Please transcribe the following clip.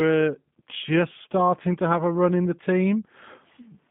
were just starting to have a run in the team,